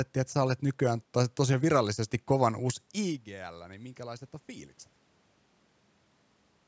että sä olet nykyään tosiaan virallisesti kovan uusi IGL, niin minkälaiset on fiilikset?